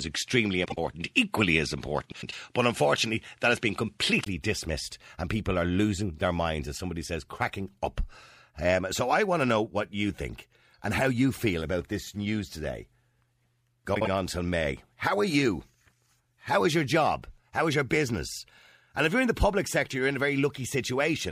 is extremely important, equally as important. But unfortunately, that has been completely dismissed and people are losing their minds, as somebody says, cracking up. Um, so I want to know what you think and how you feel about this news today going on till May. How are you? How is your job? How is your business? And if you're in the public sector, you're in a very lucky situation